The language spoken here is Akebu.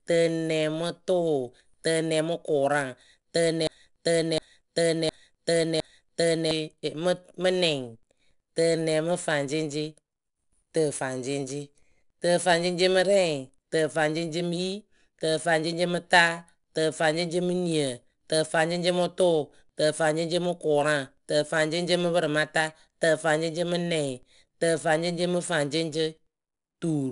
mɨ tʊʊ tǝnɛŋ kʊraŋ, tǝnɛŋ mɨ nɛŋ, tǝnɛŋ mɨ faŋceŋceŋ, tǝfaŋfaŋceŋ, tǝfaŋfaŋceŋ mɨ rɛ, tǝfaŋfaŋceŋ mɨ yi, tǝfaŋfaŋceŋ mɨ ta, tǝfaŋfaŋceŋ mɨ niǝ, tǝfaŋfaŋceŋ mɨ tʊʊ, tǝfaŋfaŋceŋ mɨ kʊraŋ, tǝfaŋfaŋceŋ mɨ pɨrɩmata, tǝfaŋfaŋceŋ mɨ nɛŋ, tǝfaŋfaŋceŋ mɨ faŋceŋceŋ, tuuru.